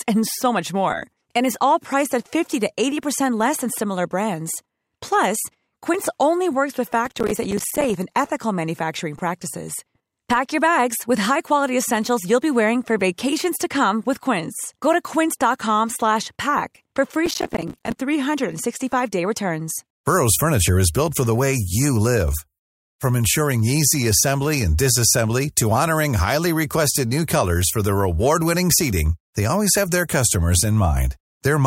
and so much more and is all priced at 50 to 80% less than similar brands. Plus, Quince only works with factories that use safe and ethical manufacturing practices. Pack your bags with high-quality essentials you'll be wearing for vacations to come with Quince. Go to quince.com/pack for free shipping and 365-day returns. Burrow's furniture is built for the way you live. From ensuring easy assembly and disassembly to honoring highly requested new colors for their award-winning seating, they always have their customers in mind. Their